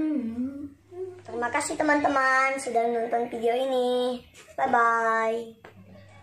hmm. terima kasih teman-teman sudah menonton video ini bye bye